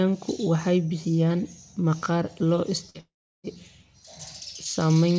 waxay bixiyaan maqaarka loo isticmaalo samaynta